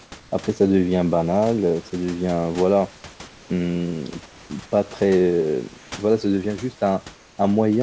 après ça devient banal, euh, ça devient, voilà. hum, pas très. euh, voilà, ça devient juste un, un moyen